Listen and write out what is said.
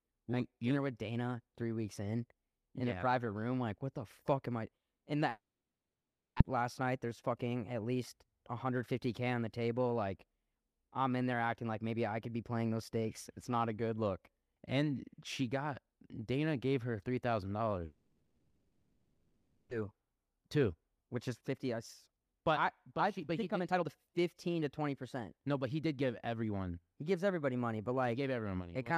Like you, dinner with Dana three weeks in, in yeah. a private room. Like, what the fuck am I? in the last night, there's fucking at least 150k on the table. Like I'm in there acting like maybe I could be playing those stakes. It's not a good look. And she got Dana gave her three thousand dollars, Two, two, which is fifty. I, but I, but I she, but think he I'm entitled to fifteen to twenty percent. No, but he did give everyone. He gives everybody money, but like he gave everyone money. It kind